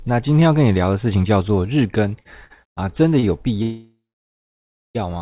那今天要跟你聊的事情叫做日更啊，真的有必要